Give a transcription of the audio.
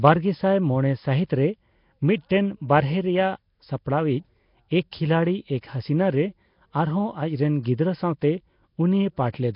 ᱵᱟᱨᱜᱮᱥᱟᱭ ᱢᱚᱲᱮ ᱥᱟᱹᱦᱤᱛ ᱨᱮ ᱢᱤᱫᱴᱮᱱ ᱵᱟᱨᱦᱮ ᱨᱮᱭᱟᱜ ᱥᱟᱯᱲᱟᱣᱤᱪ ᱮᱠ ᱠᱷᱤᱞᱟᱲᱤ ᱮᱠ ᱦᱟᱥᱤᱱᱟ ᱨᱮ ᱟᱨᱦᱚᱸ ᱟᱡᱨᱮᱱ ᱜᱤᱫᱽᱨᱟᱹ ᱥᱟᱣᱛᱮ ᱩᱱᱤᱭ ᱯᱟᱴᱷ